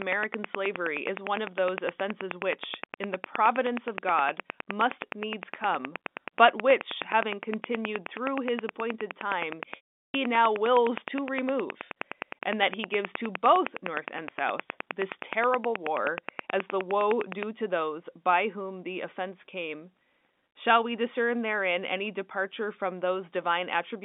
American slavery is one of those offenses which, in the providence of God, must needs come, but which, having continued through his appointed time, he now wills to remove, and that he gives to both North and South this terrible war, as the woe due to those by whom the offense came. Shall we discern therein any departure from those divine attributes